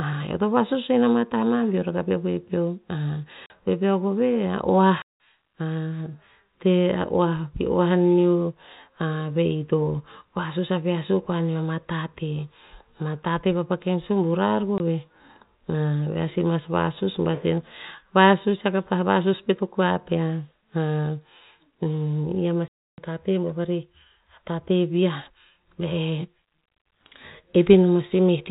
eo to vasusuin ama tah beor rakah pe we peo. we peo koveh a oah te a oah ki oah aneo va'i to vasus aviah suk aneo ama tateh. Ama tateh vapa ken sumbu rar koveh. eve ear sih mas vasu bat en vasus pet o kua pear. i ama tateh bo vari, tateh vi'ah. Be eh ep ineh sih e meh ti